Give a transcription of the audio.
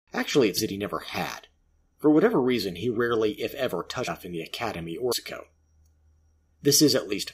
Actually, it that he never had. For whatever reason, he rarely, if ever, touched stuff in the academy or Mexico. This is at least